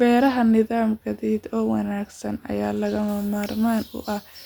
Beeraha Nidaam gaadiid oo wanaagsan ayaa lagama maarmaan u ah